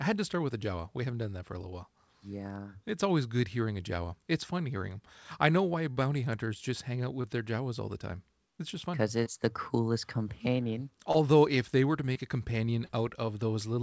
had to start with a Jawa. We haven't done that for a little while. Yeah. It's always good hearing a Jawa. It's fun hearing them. I know why bounty hunters just hang out with their Jawas all the time. It's just fun. Because it's the coolest companion. Although, if they were to make a companion out of those little